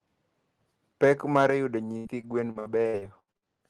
Pek mar yudo nyithi gwen mabeyo.